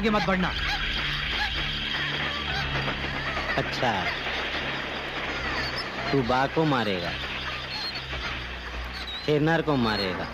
आगे मत बढ़ना अच्छा तू बा को मारेगा खेनर को मारेगा